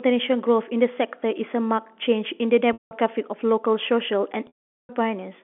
growth in the sector is a marked change in the demographic of local social entrepreneurs